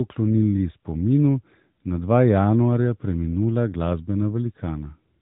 poklonili spominu na dva januarja preminula glasbena velikana.